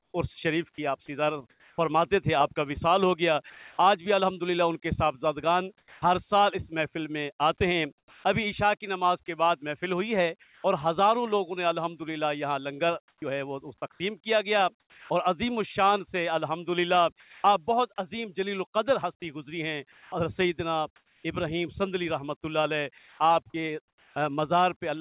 उर्स शरीफ की आप सीधा फरमाते थे आपका विशाल हो गया आज भी अलहमदिल्ला उनके साहबजादगान हर साल इस महफ़िल में आते हैं अभी इशा की नमाज के बाद महफ़िल हुई है और हज़ारों लोगों ने अलहमदिल्ला यहाँ लंगर जो है वो तकसीम किया गया और अजीम शान से अलहमदिल्ला आप बहुत अजीम जलील कदर हस्ती गुजरी हैं और सैदना इब्राहिम संदली रहमत आपके मज़ार पर अल्लाह